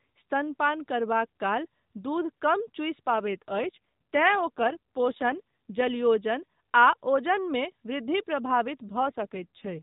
स्तनपान करबाक काल दूध कम चूसि पबैत अछि तेँ ओकर पोषण, जलयोजन आ ओजनमे वृद्धि प्रभावित भऽ सकैत छै।